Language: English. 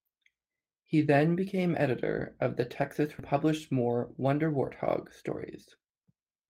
He then became editor of "The Texas published more "Wonder Wart-Hog" stories.